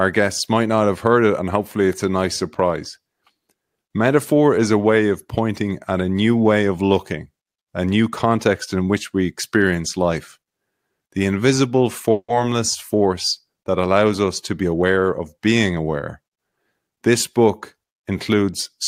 our guests might not have heard it, and hopefully, it's a nice surprise. Metaphor is a way of pointing at a new way of looking, a new context in which we experience life. The invisible, formless force that allows us to be aware of being aware. This book includes